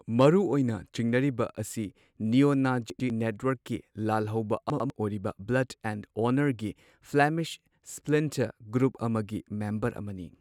ꯃꯔꯨꯑꯣꯢꯅ ꯆꯤꯡꯅꯔꯤꯕ ꯑꯁꯤ neo Nazi ꯅꯦꯠꯋꯥꯔꯛꯀꯤ ꯂꯥꯜꯍꯧꯕ ꯑꯃ ꯑꯣꯏꯔꯤꯕ ꯕ꯭ꯂꯗ ꯑꯦꯟ ꯑꯣꯅꯔꯒꯤ ꯐ꯭ꯂꯦꯃꯤꯁ ꯁ꯭ꯞ꯭ꯂꯤꯟꯇꯔ ꯒ꯭ꯔꯨꯞ ꯑꯃꯒꯤ ꯃꯦꯝꯕꯔ ꯑꯃꯅꯤ꯫